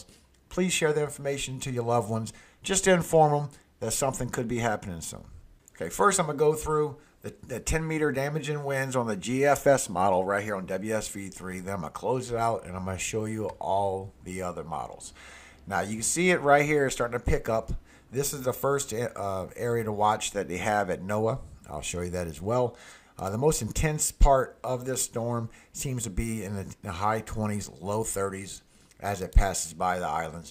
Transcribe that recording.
Please share the information to your loved ones just to inform them that something could be happening soon. Okay, first I'm going to go through the, the 10 meter damaging winds on the GFS model right here on WSV3. Then I'm going to close it out and I'm going to show you all the other models. Now you can see it right here starting to pick up. This is the first uh, area to watch that they have at NOAA. I'll show you that as well. Uh, the most intense part of this storm seems to be in the, in the high 20s, low 30s as it passes by the islands.